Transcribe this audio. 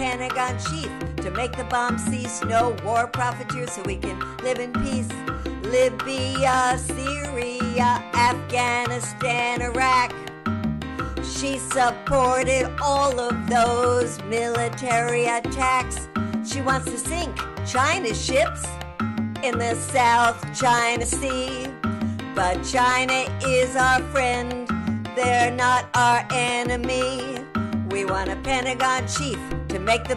Pentagon chief to make the bomb cease. No war profiteers so we can live in peace. Libya, Syria, Afghanistan, Iraq. She supported all of those military attacks. She wants to sink China's ships in the South China Sea. But China is our friend they're not our enemy. We want a Pentagon chief to make the